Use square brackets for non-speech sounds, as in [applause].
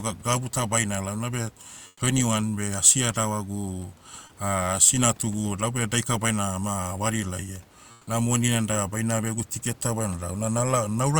doga- gabuta bainala unabe, tweni wan beh asi adavagu, [hesitation] asi natugu. Laube daika baina, ma, wari laia. Na moni nada baina abia egu ticket ta baina da una nalao- naura